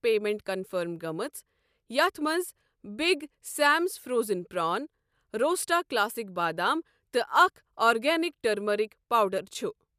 Payment confirm گٔمٕژ یتھ مَنٛز بِگ سیمز فرٛوزٕن پرٛان روسٹا کلاسِک بادام تہٕ اکھ آرگینِک ٹرمرک پوڈر چھ؟